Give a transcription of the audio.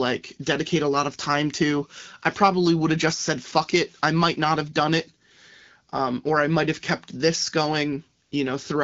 like dedicate a lot of time to, I probably would have just said fuck it. I might not have done it. Um, or I might have kept this going, you know, throughout